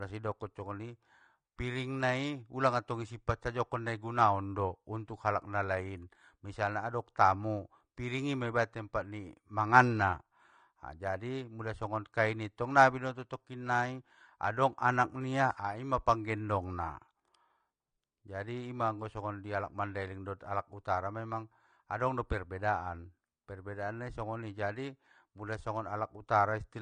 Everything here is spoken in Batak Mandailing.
soidokon songoni, piring nai ulang attong i simpan sajo, angkon nai gunaon do untuk alak nalain, misalna adong tamu, piring ima ibaen tempat ni manganna, a jadi mula songon kainni tong ngga binoto tokkinnai, adong anak nia aima panggendongna. Jadi ima anggo songon dialak mandailing dot alak utara memang adong do perbedaan, perbedaan nai songoni jadi!, pula songon alak utara